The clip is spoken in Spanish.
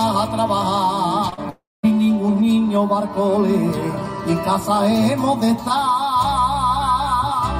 vas a trabajar. Sin ningún niño barcole y en casa hemos de estar.